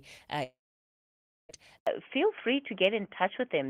uh, But uh, feel free to get in touch with them. They